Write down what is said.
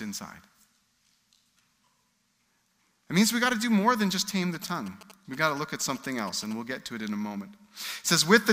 inside. It means we got to do more than just tame the tongue. We got to look at something else, and we'll get to it in a moment. It says, With the